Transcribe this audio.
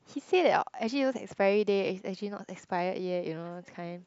he said liao actually those expiry date is actually not expired yet you know it's kind